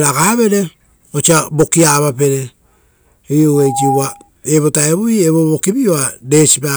putepieragavere osia vokia ava pere. Iu eisivi, uva evo vokivi oa resipaveira